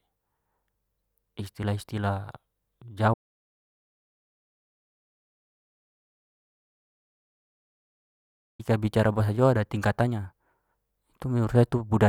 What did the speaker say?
istilah-istilah jawa. ketika bicara bahasa jawa ada tingkatannya, itu menurut saya tu